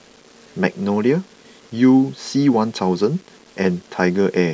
Magnolia you C one thousand and TigerAir